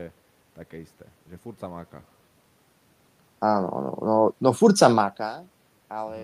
také isté, že furt sa máka. Áno, no, no, no furt sa máka, ale